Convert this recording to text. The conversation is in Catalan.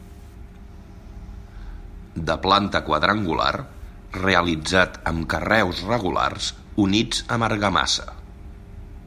De planta quadrangular, realitzat amb carreus regulars units amb argamassa.